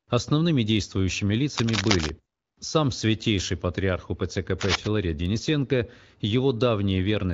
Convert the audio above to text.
Основными действующими лицами были сам святейший патриарх УПЦКП Филарет Денисенко, его давний верный